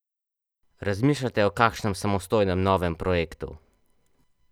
Razmišljate o kakšnem samostojnem novem projektu?